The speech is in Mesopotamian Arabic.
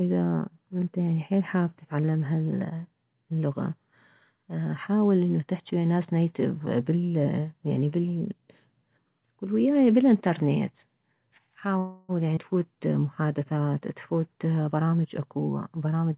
اذا انت يعني حيل حاب تتعلمها اللغة حاول انه تحجي ويه ناس native بال يعني بال كول ويايه بالانترنت حاول يعني تفوت محادثات تفوت برامج اكو برامج